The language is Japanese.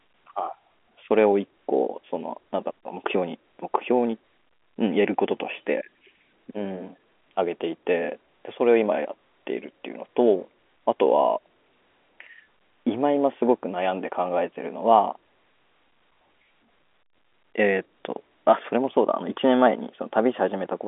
はいそれを一個、その、なんだろう、目標に、目標に、うん、やることとして、うん、上げていて、で、それを今やっているっていうのと、あとは、今今すごく悩んで考えてるのは、えーっと、あ、それもそうだ、あの、1年前に、その旅し始めた頃、